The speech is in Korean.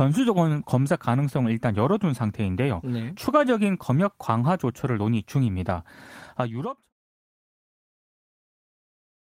전수조 건 검사 가능성을 일단 열어둔 상태인데요. 네. 추가적인 검역 강화 조처를 논의 중입니다. 아, 유럽처럼 전면적인 봉쇄 조치를 왜 펴지 않느냐